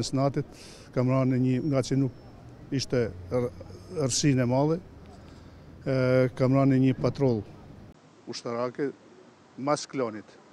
mesnatit, kam rarë në një, nga që nuk ishte rësin e madhe, kam rani një patrol ushtarake mas klonit,